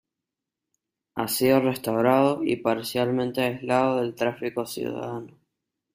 Ha sido restaurado y parcialmente aislado del tráfico ciudadano.